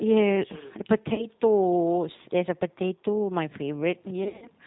here the potatoes there's a potato my favorite ya